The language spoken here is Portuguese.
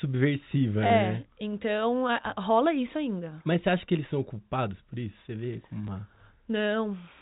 subversiva, é, né? Então, a, a, rola isso ainda. Mas você acha que eles são culpados por isso? Você vê como uma. Não,